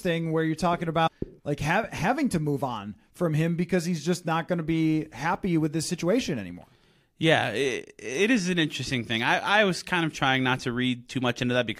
interesting. Where you're talking about like ha- having to move on from him because he's just not going to be happy with this situation anymore. Yeah, it, it is an interesting thing. I, I was kind of trying not to read too much into that